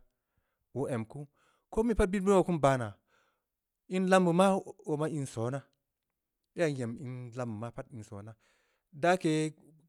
oo em kuu, koo nii pat bit bai keun baa naa, in lambe maa, oo maa in sonaa, neyha em in lambe ma pat in sonaa, daake